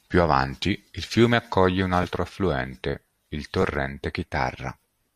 Più avanti il fiume accoglie un altro affluente, il "torrente Chitarra".